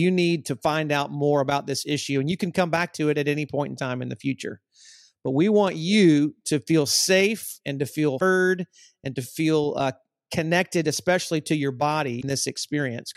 need to find out more about this issue, and you can come back to it at any point in time in the future. But we want you to feel safe and to feel heard and to feel uh, connected, especially to your body this experience,